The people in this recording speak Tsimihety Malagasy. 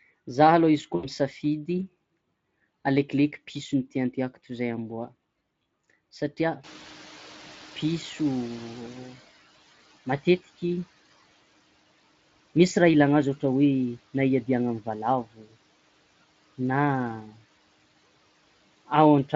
Zah aloh izy koa misafidy alekileky piso no tiatiàko toy zay amboa satria piso matetiky misy raha ilana izy na hiadiagna amy valavo na ao an-tragno